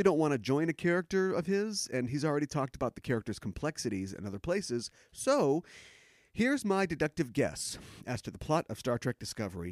don't want to join a character of his, and he's already talked about the character's complexities in other places. So Here's my deductive guess as to the plot of Star Trek Discovery,